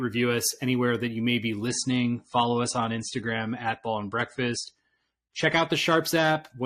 review us anywhere that you may be listening. Follow us on Instagram at Ball and Breakfast. Check out the Sharps app.